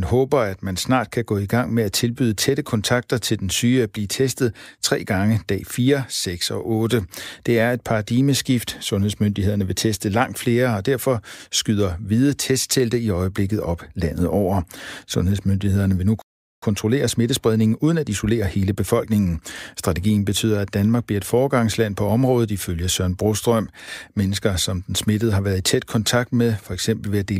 håber, at man snart kan gå i gang med at tilbyde tætte kontakter til den syge at blive testet tre gange dag 4, 6 og 8. Det er et paradigmeskift. Sundhedsmyndighederne vil teste langt flere, og derfor skyder hvide testtelte i øjeblikket op landet over. Sundhedsmyndighederne vil nu kontrollere smittespredningen, uden at isolere hele befolkningen. Strategien betyder, at Danmark Danmark bliver et foregangsland på området ifølge Søren Brostrøm. Mennesker, som den smittede har været i tæt kontakt med, for eksempel ved at dele